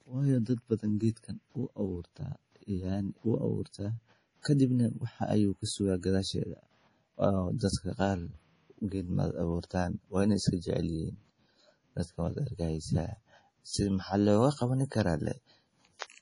Beerista canabka waa mid fara badan oo nafaqo leh, taasi oo ay ku haboon tahay deegaano qalalan iyo mid roobab badanba, waana mid ka mid ah khudaarta ugu faa’iidada badan ee lagu beero goobaha qaarada Afrika,